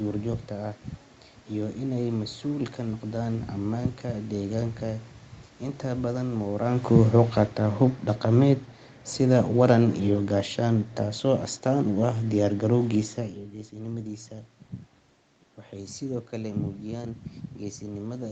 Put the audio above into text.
duurjoogta ah, iyo inay mas'uul ka noqdaan ammaanka deegaanka. Inta badan, moranku wuxuu qaataa hub dhaqameed sida waran iyo gaashaan, taasoo astaan u ah diyaar garowgiisa iyo geesinimadiisa. Waxay sidoo kale muujiyaan geesinimada